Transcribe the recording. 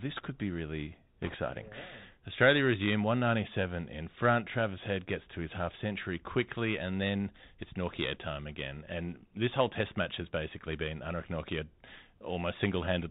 this could be really exciting. Yeah. Australia resume 197 in front. Travis Head gets to his half century quickly, and then it's Nortje time again. And this whole test match has basically been Anrich Nortje almost single handedly